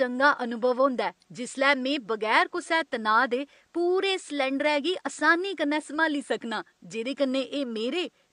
चंगा अनुभव होंदा ऐ जिसलै में बगैर कुसै तनाऽ दे पूरे सलैंडरै गी असानी कन्नै सम्हाली सकनां, जेह्दे कन्नै एह् मेरे